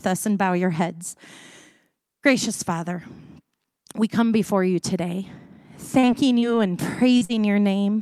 us and bow your heads. Gracious Father, we come before you today thanking you and praising your name.